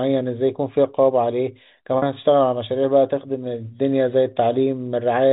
معين ازاي يكون في رقابة عليه كمان هتشتغل على مشاريع بقى تخدم الدنيا زي التعليم الرعاية